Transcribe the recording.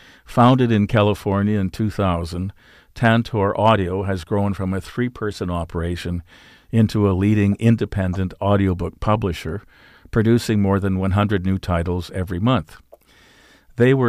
founded in California in 2000, Tantor Audio has grown from a three person operation into a leading independent audiobook publisher, producing more than 100 new titles every month. They were